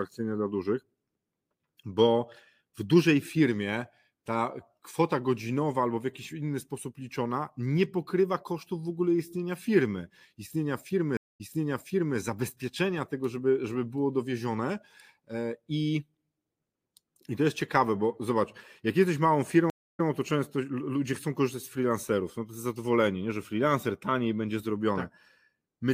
atrakcyjne dla dużych, bo w dużej firmie ta kwota godzinowa albo w jakiś inny sposób liczona nie pokrywa kosztów w ogóle istnienia firmy, istnienia firmy, zabezpieczenia tego, żeby, żeby było dowiezione e, i i to jest ciekawe, bo zobacz, jak jesteś małą firmą, to często ludzie chcą korzystać z freelancerów, są zadowoleni, nie? że freelancer taniej będzie zrobione. Tak. My